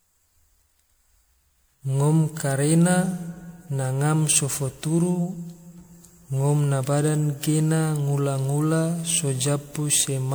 Ngom karena na ngam so futuru ngom na bada gena, ngula-ngula so japu se